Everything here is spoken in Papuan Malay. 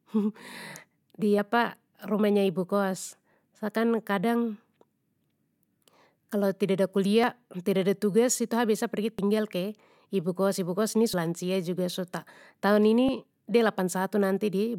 di rumahnya ibu kos, sa kan kadang, kalo tidada kuliah tidada tugas itu sa biasa pergi tinggal ke, ibu kos, ibu kos ni su lansia juga su ta-tahun ini de lapan satu nanti di